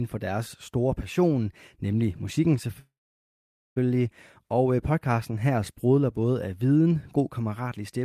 for deres store passion, nemlig musikken selvfølgelig, og øh, podcasten her sprudler både af viden, god kammeratlig